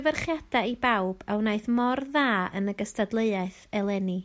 llongyfarchiadau i bawb a wnaeth mor dda yn y gystadleuaeth eleni